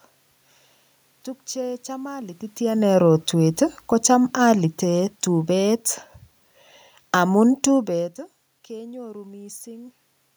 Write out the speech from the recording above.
tukye cham alititi ane rotwet kocham alite tupet amun tipet kenyoru mising